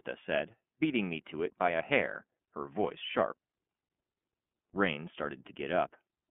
said, beating me to it by a hair, her voice sharp. Rain started to get up,